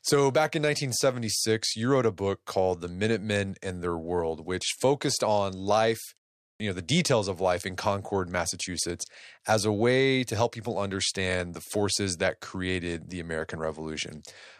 So, back in 1976, you wrote a book called The Minutemen and Their World, which focused on life you know the details of life in Concord, Massachusetts, as a way to help people understand the forces that created the American Revolution.